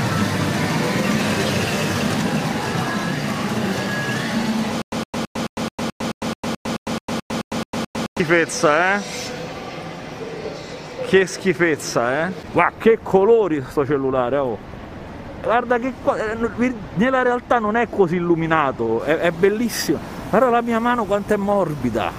schifezza, eh? Che schifezza, eh? guarda che colori sto cellulare, oh! Guarda che qua, eh, nella realtà non è così illuminato, è, è bellissimo. Guarda la mia mano quanto è morbida,